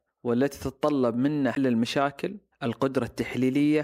والتي تتطلب منا حل المشاكل القدرة التحليلية